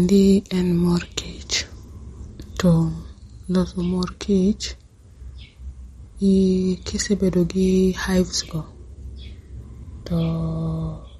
en mor kich. To loso mor kich ka ise bedo gi hives go to